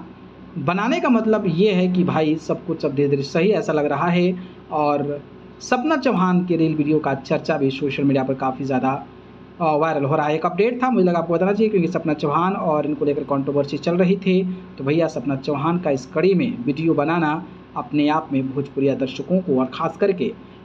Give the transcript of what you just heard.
बनाने का मतलब ये है कि भाई सब कुछ अब धीरे धीरे सही ऐसा लग रहा है और सपना चौहान के रेल वीडियो का चर्चा भी सोशल मीडिया पर काफ़ी ज़्यादा वायरल हो रहा है एक अपडेट था मुझे लगा आपको बताना चाहिए क्योंकि सपना चौहान और इनको लेकर कंट्रोवर्सी चल रही थी तो भैया सपना चौहान का इस कड़ी में वीडियो बनाना अपने आप में भोजपुरिया दर्शकों को और ख़ास करके